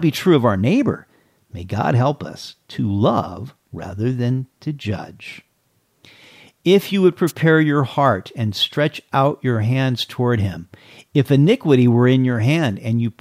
be true of our neighbor. May God help us to love rather than to judge if you would prepare your heart and stretch out your hands toward him, if iniquity were in your hand and you